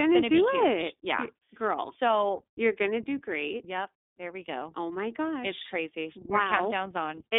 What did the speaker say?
going to be it. huge. Yeah. Girl. So You're going to do great. Yep. There we go. Oh my gosh. It's crazy. Wow. Our countdown's on. It